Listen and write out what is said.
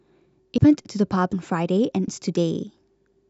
it opened to the public on Friday and ends today